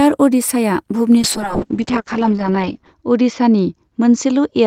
अ'डिशाया भुबनेश्वरआव बिथा खालामजानाय अ'डिशानि मोनसेल' एयार